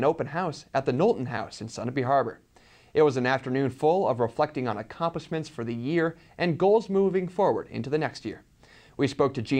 and open house at the Knowlton House in Sunapee Harbor. It was an afternoon full of reflecting on accomplishments for the year and goals moving forward into the next year. We spoke to Gene